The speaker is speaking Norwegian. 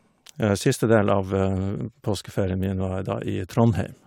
Siste del av påskeferien min var jeg da i Trondheim.